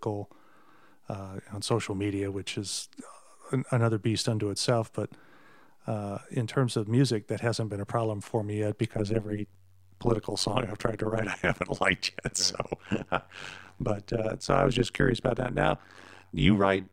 uh, on social media, which is uh, another beast unto itself. But uh, in terms of music, that hasn't been a problem for me yet because every political song I've tried to write I haven't liked yet. Right. So, but uh, so I was just curious about that. Now, you write